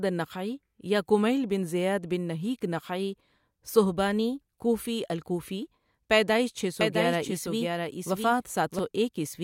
النخعی یا Kumayl bin Ziyad بن نَہِیک نَخَعی صُہبانی کوفی الکوفی پیدائش چھ سو گیارہ عیسوی وفات سات سو ایک عیسوی